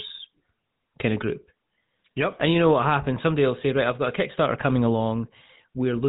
kind of group. Yep. And you know what happens? Somebody will say, right, I've got a Kickstarter coming along. We're